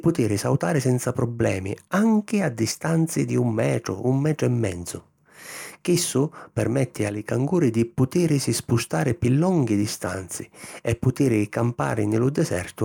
putiri sautari senza problemi anchi a distanzi di un metru - un metru e menzu. Chissu permetti a li canguri di putìrisi spustari pi longhi distanzi e putiri campari nni lu desertu